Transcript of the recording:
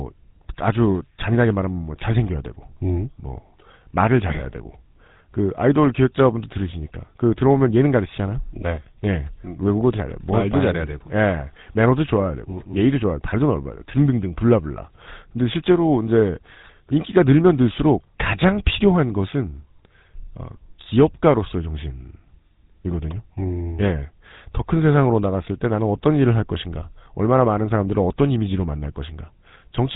아주 잔인하게 말하면 뭐 잘생겨야 되고, 음. 뭐, 말을 잘해야 되고, 그 아이돌 기획자분도 들으시니까 그 들어오면 예능 가르치잖아요. 네. 예. 음. 외국어도 잘해. 뭐 말도 말, 잘해야 되고. 예. 매너도 좋아야 되고. 음, 음. 예의도 좋아야 되고. 발도 넓어야 되고. 등등등 블라블라. 근데 실제로 이제 인기가 늘면 늘수록 가장 필요한 것은 어, 기업가로서의 정신이거든요. 음. 예. 더 큰 세상으로 나갔을 때 나는 어떤 일을 할 것인가, 얼마나 많은 사람들을 어떤 이미지로 만날 것인가, 정치적인